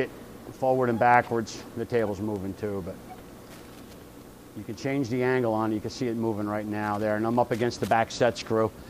it forward and backwards. The table's moving too, but you can change the angle on it. You can see it moving right now there, and I'm up against the back set screw.